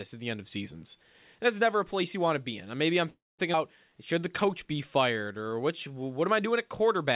at the end of seasons. that's never a place you want to be in. Maybe I'm thinking about should the coach be fired or which what am I doing at quarterback